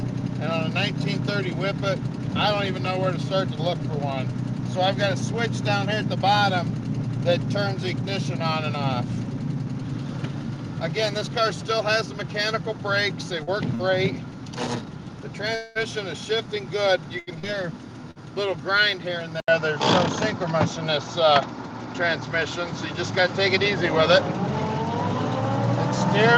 And on a 1930 Whippet, I don't even know where to start to look for one. So I've got a switch down here at the bottom that turns the ignition on and off. Again, this car still has the mechanical brakes. They work great. The transmission is shifting good. You can hear little grind here and there. There's no synchromesh in this uh, transmission, so you just got to take it easy with it. It steers real